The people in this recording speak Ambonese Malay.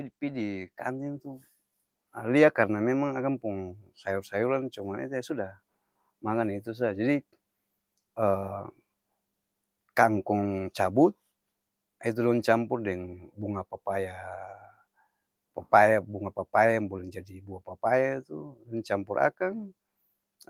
pi di kantin tu lia karna memang akang pung sayur-sayuran cuma itu, ya sudah, makang deng itu saa jadi, kangkong cabut itu dong campur deng bunga papaya, papaya bunga papaya yang balong jadi bua papaya itu, campur akang,